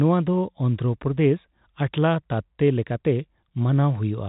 ᱱᱚᱣᱟ ᱫᱚ ᱚᱱᱫᱷᱚᱨᱚ ᱯᱚᱨᱫᱮᱥ ᱟᱴᱞᱟ ᱛᱟᱫᱫᱮ ᱞᱮᱠᱟᱛᱮ ᱢᱟᱱᱟᱣ ᱦᱩᱭᱩᱜᱼᱟ